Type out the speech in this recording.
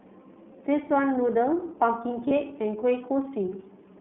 Szechuan noodle pumpkin cake and Kueh Kosui